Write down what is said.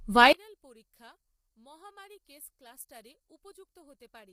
Viral পরীক্ষা মহামারী case ক্লাস্টারে উপযুক্ত হতে পারে।